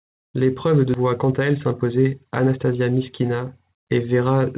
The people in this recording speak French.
L'épreuve de voit quant à elle s'imposer Anastasia Myskina et Vera